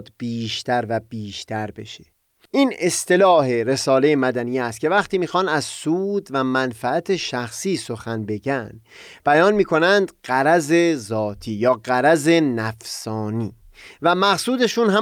بیشتر و بیشتر بشه این اصطلاح رساله مدنی است که وقتی میخوان از سود و منفعت شخصی سخن بگن بیان میکنند قرض ذاتی یا قرض نفسانی و مقصودشون